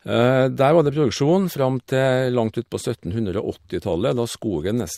Der var det produksjon fram til langt ut på søttenhundre og åttitallet, da skogen